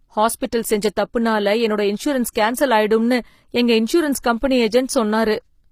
Hospital செஞ்ச தப்புனால என்னோட இன்சூரன்ஸ் கேன்சல் ஆயிடும்னு எங்க இன்சூரன்ஸ் கம்பெனி ஏஜெண்ட் சொன்னாரு.